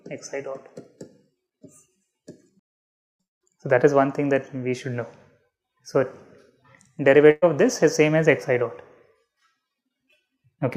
xi dot so that is one thing that we should know so derivative of this is same as xi dot okay